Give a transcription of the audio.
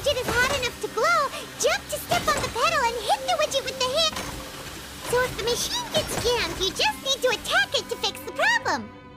widget is hot enough to glow, jump to step on the pedal and hit the widget with the hand. So if the machine gets jammed, you just need to